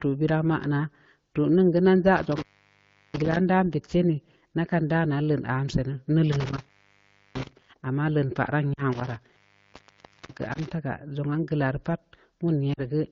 tu bera ma naa toh nən geu nen ndzan lam da bək ndzinii na kan daa na len ana sii ne nə ama lam pa'a ran tagga ndzo an gə la re pat ye re gud